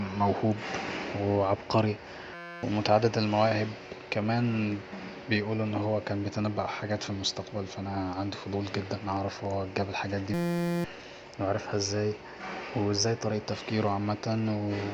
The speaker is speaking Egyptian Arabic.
موهوب وعبقري ومتعدد المواهب كمان بيقولو أن هو كان بيتنبأ حاجات في المستقبل ف أنا عندي فضول جدا اعرف جاب الحاجات دي وعرفها ازاي وازاي طريقة تفكيره عامة